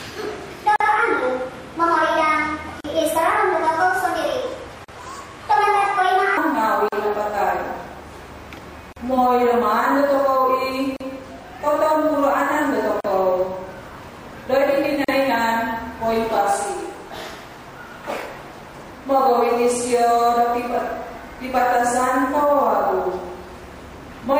Doa Anggu, memoridang di Istirahat kau sendiri. Temantat yang ngawi napatay. Moy untuk kau ini, kau totang puro inicio dipatasan ko ako.